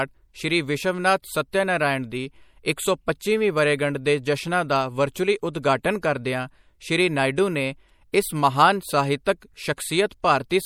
ਸ਼੍ਰੀ ਵਿਸ਼ਵਨਾਥ ਸੱਤਯਨਾਰਾਇਣ ਦੀ ਇੱਕ ਸੌ ਪੱਚੀਵੀਂ ਵਰ੍ਹੇਗੰਢ ਦੇ ਜਸ਼ਨਾਂ ਦਾ ਵਰਚੁਅਲੀ ਉਦਘਾਟਨ ਕਰਦਿਆਂ ਸ਼੍ਰੀ ਨਾਇਡੂ ਨੇ ਇਸ ਮਹਾਨ ਸਾਹਿਤਕ ਸ਼ਖ਼ਸੀਅਤ ਭਾਰਤੀ